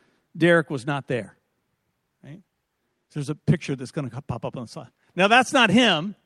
Derek was not there. Right? So there's a picture that's going to pop up on the slide. Now, that's not him,